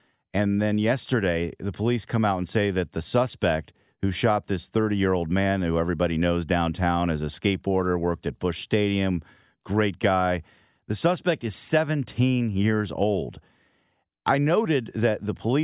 And then yesterday, the police come out and say that the suspect who shot this 30 year old man who everybody knows downtown as a skateboarder, worked at Busch Stadium, great guy. The suspect is 17 years old. I noted that the police